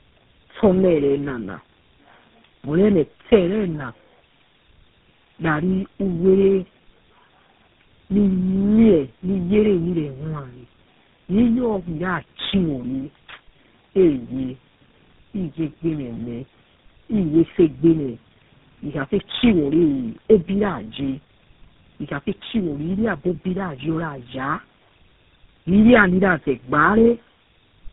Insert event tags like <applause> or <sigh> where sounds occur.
itse enena raa uwele limie lere lire khuani iyo ekhu chi wore ko aigheoghegne mie irese aigbe mie ighaghe chi wore abi ranye ireceh kha ye kha ya ila alikho za gbare <hesitation>